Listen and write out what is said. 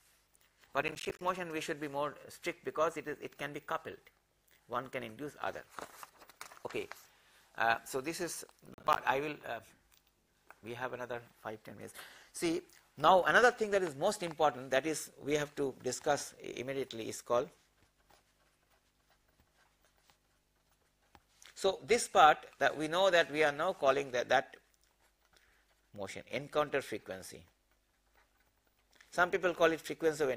But in shift motion we should be more strict because it is it can be coupled one can induce other. Okay. Uh, so, this is the part I will uh, we have another 5 10 minutes. See now another thing that is most important that is we have to discuss immediately is called So, this part that we know that we are now calling that, that motion encounter frequency. Some people call it frequency of